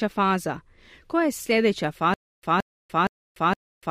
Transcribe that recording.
faza, koja je sljedeća faza